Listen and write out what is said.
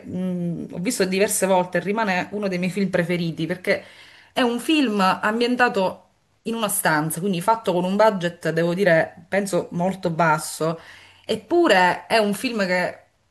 mh, ho visto diverse volte e rimane uno dei miei film preferiti, perché è un film ambientato in una stanza, quindi fatto con un budget, devo dire, penso molto basso, eppure è un film che